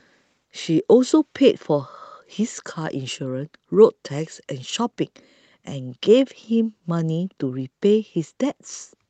she also paid for his car insurance road tax and shopping and gave him money to repay his debts